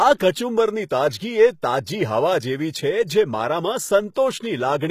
આ કચુંબરની તાજગી એ તાજી હવા જેવી છે, જે મારામાં સંતોષની લાગણી